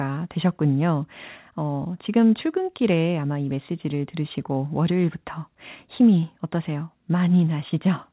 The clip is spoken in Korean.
되셨군요. 어, 지금 출근길에 아마 이 메시지를 들으시고 월요일부터 힘이 어떠세요? 많이 나시죠?